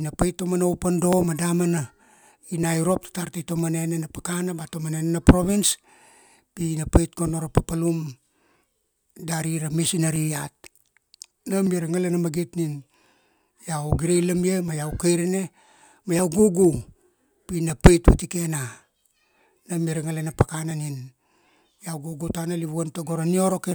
na pait taumana open door ma damana, ina irop tar tai taman enena pakana ba tamana enena province, pi na pait gono ra papalum, dari ra missionary iat. Nam nina ra ngalana magit ni iau gireilam ia ma iau kairene ma iau gugu, pi na pait vatikena. Nam ia ra ngalana pakana nin iau gugu tana livuan tara nioro kai